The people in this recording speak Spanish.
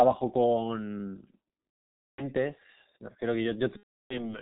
trabajo con, clientes, me refiero que yo, yo,